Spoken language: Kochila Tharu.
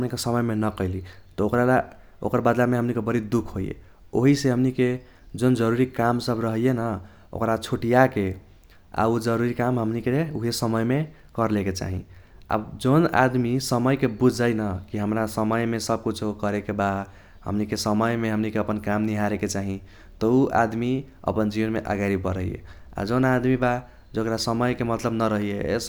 हम समयमे न कैली त ओकराला ओकरा बदलामे हमनिके बड़ी दुख होईये। ओहिसे हमनिके जोन जरुरी काम सब रहैये न ओक्रा छुटीयाके ,आ ऊ जरुरी काम हमनिके उहे समयमे करलेके चाही । आब जौन आदमी समयके बुझजाई न की हम्रा समयमे सब कुछों करेके बा, हमनिके समयमे हमनीके अपन काम निहारेके चाही त ऊ आदमी अपन जीवन मे अगाडि बढ़ैये। आ जोन आदमी बा जेक्रा समयके मतलब न रहैये ,ए